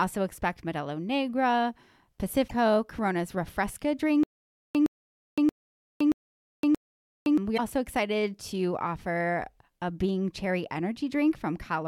also expect Modelo Negra, Pacifico, Corona's Refresca drinks we also excited to offer a Bing Cherry energy drink from